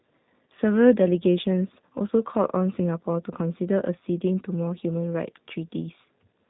several delegations also called on Singapore to consider acceding to more human rights treaties